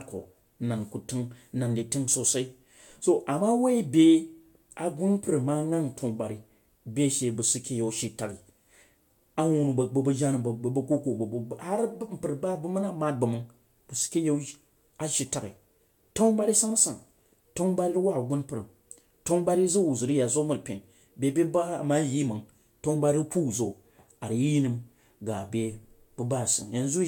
ko nan dzi tang nen kutan ran sosai so, a ma wio be asumpa ma gang tanubari beshe bag sid ke yam aghil tashe wuna bag bəg jena bəg bəg bəg kuku bəg har bag mənəm mead bəg mang sid ke yau ashi task tambari sansan, tanubari rag wab asumpa tenu bari ri zahwa zag rag ta zi mariepn bebu ba aman yi mang tanubiri ras puu wu zo ga be ba a sid yei. Yanzu